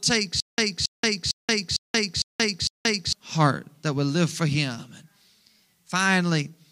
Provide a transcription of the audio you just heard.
takes heart that will live for Him. And finally,